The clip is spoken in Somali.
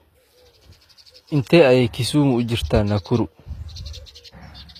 Intee ayay Kisumu u jirtaa Nakuru?